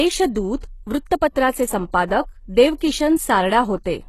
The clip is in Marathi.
देशदूत वृत्तपत्राचे संपादक देवकिशन सारडा होते.